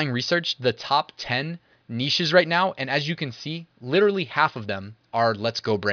Research, the top 10 niches right now. And as you can see, literally half of them are Let's Go